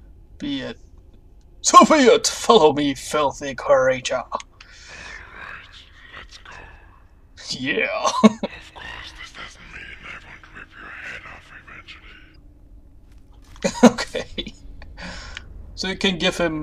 be it. So be it! Follow me, filthy creature! Alright, let's go. Yeah. it can give him